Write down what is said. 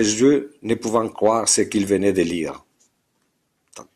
les yeux, ne pouvant croire ce qu’il venait de lire.